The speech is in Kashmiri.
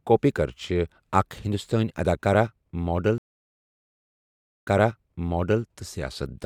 کوپِیکَر چھےٚ اَکھ ہِنٛدستٲنہِ اَداکارہ، ماڈل تہٕ سِیاست